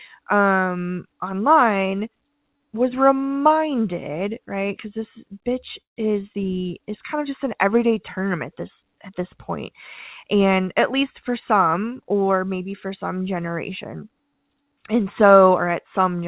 um, online, was reminded, right? Because this bitch is the is kind of just an everyday term at this at this point, and at least for some, or maybe for some generation, and so or at some